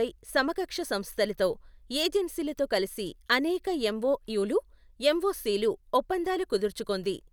సమకక్ష సంస్థలతో, ఏజెన్సీలతో కలసి అనేక ఎంఒయులు ఎంఒసిలు ఒప్పందాలు కుదుర్చుకొంది.